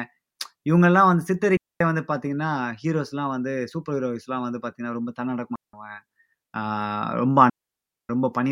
வந்து சித்தரிக்கிறதே வந்து பார்த்தீங்கன்னா, ஹீரோஸ்லாம் வந்து சூப்பர் ஹீரோஸ்லாம் வந்து பார்த்தீங்கன்னா, ரொம்ப தன்னடக்கமானவங்க ரொம்ப ரொம்ப